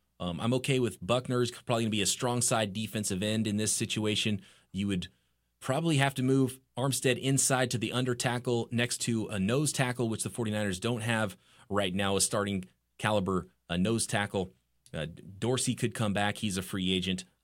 Um, I'm okay with Buckner's probably going to be a strong side defensive end in this situation. You would probably have to move Armstead inside to the under tackle next to a nose tackle, which the 49ers don't have right now, a starting caliber a uh, nose tackle. Uh, Dorsey could come back. He's a free agent.